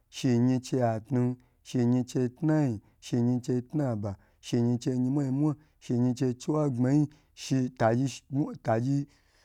shiba chiwagbmayi